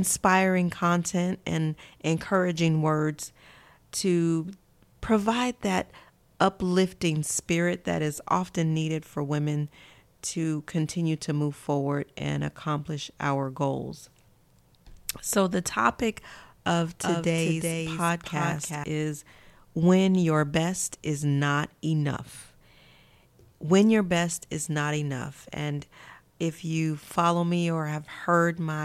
inspiring content and encouraging words to provide that uplifting spirit that is often needed for women to continue to move forward and accomplish our goals. So, the topic of today's podcast is when your best is not enough. When your best is not enough. And if you follow me or have heard my